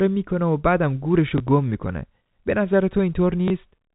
میکنه و بعدم گورشو گم میکنه به نظر تو اینطور نیست